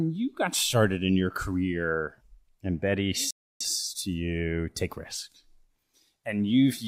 you got started in your career and Betty says to you, take risks, and you've